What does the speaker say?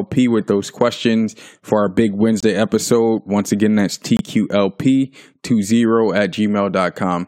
with those questions for our big Wednesday episode. Once again, that's TQLP20 at gmail.com.